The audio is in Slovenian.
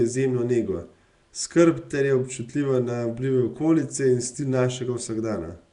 izjemno nego, skrb ter je občutljiva na vplive okolice in stil našega vsakdana.